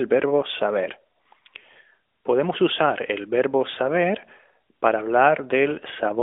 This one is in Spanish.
verbo saber. Podemos usar el verbo saber para hablar del sabor